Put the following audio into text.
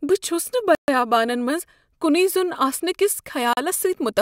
بہٕ چھس نہٕ بیابانس منٛز کنے زوٚن آسنہٕ کس خیالس سۭتۍ